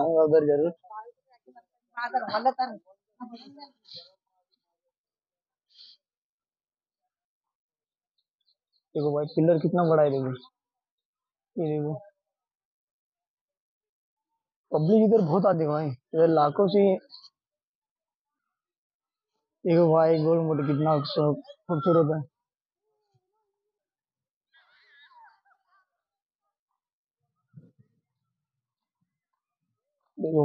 जाऊंगा उधर जरूर हाँ, तो देखो भाई पिलर कितना बड़ा है देखो ये देखो पब्लिक इधर बहुत आती है भाई इधर लाखों से देखो भाई गोल मोट कितना खूबसूरत है देखो